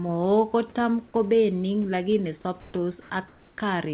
Mook kotam ko benign lakini sobtoos ak scarring